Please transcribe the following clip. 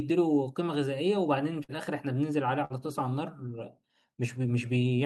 بيديله قيمه غذائيه وبعدين في الاخر احنا بننزل عليه على طاسه على النار مش بي مش بيعمل